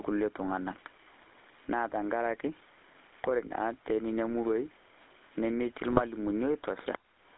lkulie tunganak naa tankarake kore naa te nenia muruai nemetii lmaalimoni eitosha